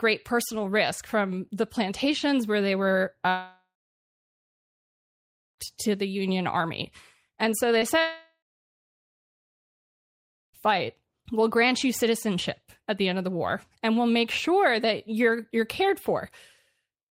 great personal risk from the plantations where they were to the Union Army. And so they said, fight, We'll grant you citizenship at the end of the war, and we'll make sure that you're you're cared for.